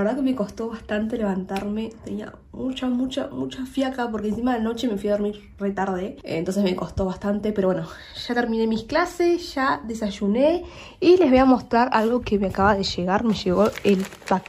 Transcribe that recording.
verdad que me costó bastante levantarme. Tenía mucha, mucha, mucha fiaca porque encima de la noche me fui a dormir re eh, Entonces me costó bastante, pero bueno, ya terminé mis clases, ya desayuné y les voy a mostrar algo que me acaba de llegar. Me llegó el